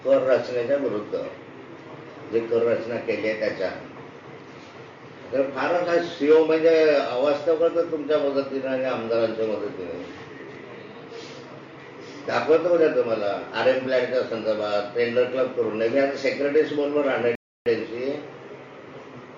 कर रचनेच्या विरुद्ध जे कर रचना केली आहे त्याच्या तर फार हा सीओ म्हणजे अवास्तव तर तुमच्या मदतीनं आणि आमदारांच्या मदतीने दाखवतो उद्या तुम्हाला आर एम प्लॅनच्या संदर्भात टेंडर क्लब करून नाही मी आता सेक्रेटरीस बोललो राहणार त्यांची